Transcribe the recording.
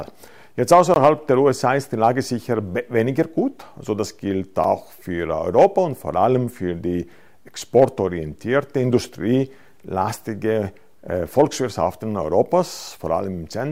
Jetzt außerhalb der USA ist die Lage sicher weniger gut. Also das gilt auch für Europa und vor allem für die exportorientierte industrielastige äh, Volkswirtschaften Europas, vor allem im Zentrum